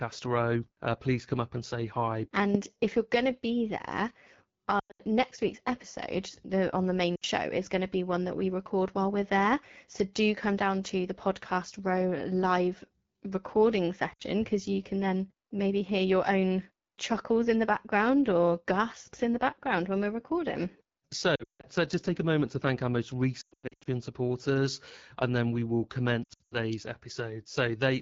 Row. Uh, please come up and say hi. And if you're going to be there, our uh, next week's episode the, on the main show is going to be one that we record while we're there. So do come down to the Podcast Row live recording session because you can then maybe hear your own chuckles in the background or gasps in the background when we're recording. So let's uh, just take a moment to thank our most recent Patreon supporters, and then we will commence today's episode. So they